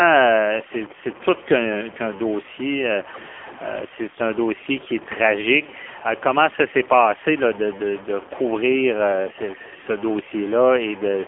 vraiment, c'est tout qu'un dossier euh, c'est un dossier qui est tragique. Euh, comment ça s'est passé de, couvrir euh, ce, dossier-là et de